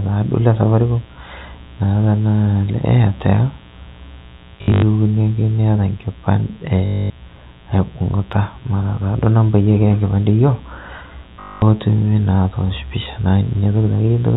na le le Safaricom niata ele le Airtel keyiunu ake niata enkipande aibungutapake nanbai ake enkipande eyieu petum na atoosh pisha, inake entoki